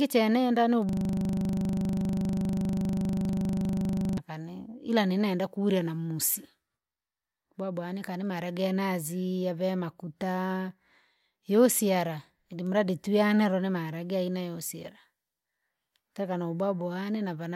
chenenda nubwabwa kane ila ninenda kuurya na musi, ubwabwa ane kani maharage yanazi yave makuta. Yosi yara, ilimradi tuyanele ni maharage ya aina yoyosi ila, taka nubwabwa wane navana